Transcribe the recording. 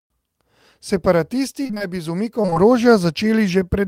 Separatisti naj bi z umikom orožja začeli že pred